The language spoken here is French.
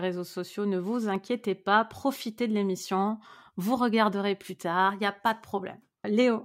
réseaux sociaux. Ne vous inquiétez pas, profitez de l'émission. Vous regarderez plus tard, il n'y a pas de problème. Léo,